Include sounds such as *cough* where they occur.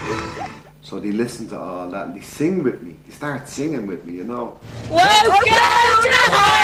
*laughs* so they listen to all that and they sing with me. They start singing with me, you know. Welcome okay, to